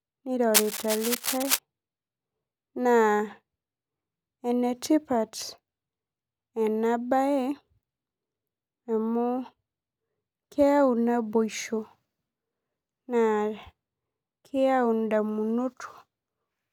nirorita likae naa enetipat ena baye amu keau naboisho naa keyau indamunot